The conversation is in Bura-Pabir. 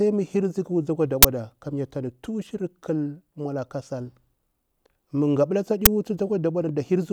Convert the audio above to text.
ma hirsi ƙa wutusi akwa daɓwada ƙalmaula ka sal mu gaɓulasi adi wutusi akwa daɓwa